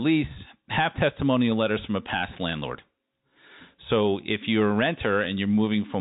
lease, have testimonial letters from a past landlord. So if you're a renter and you're moving from